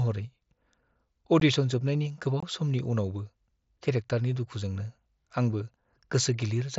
महरै, अ'डिशन जोबनायनि गोबाव समनि उनावबो केरेक्टारनि दुखुजोंनो आंबो गोसो गिलिर